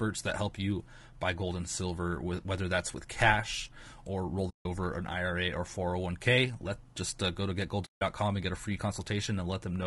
that help you buy gold and silver, with, whether that's with cash or rolling over an IRA or 401k. Let just uh, go to getgoldtoday.com and get a free consultation, and let them know